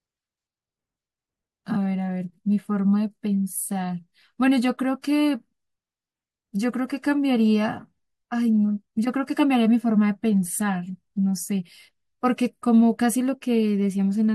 a ver, a ver, mi forma de pensar. Bueno, yo creo que, yo creo que cambiaría, ay, no, yo creo que cambiaría mi forma de pensar, no sé, porque como casi lo que decíamos en la